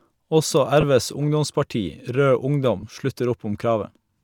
Også RVs ungdomsparti, Rød Ungdom, slutter opp om kravet.